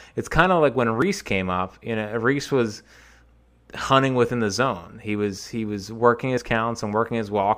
it's kind of like when Rhys came up. You know, Rhys was hunting within the zone. He was he was working his counts and working his walks,